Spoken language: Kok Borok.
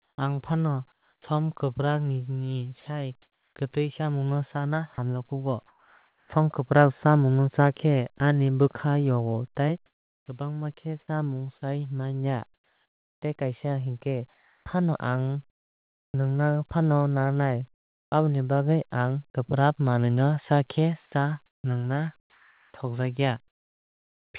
Ang funo som kwprak ni sai kwtui chamung chana hamjagkuko. Som kwprap chamung chai khe aani bwkha yogo tei kwbang khe chamung chaui manya. Tei kaaisa hinkhe funo ang nungnano nangnai aboni bagwui kwprak manwui chakhe cha nwngma thogjagya.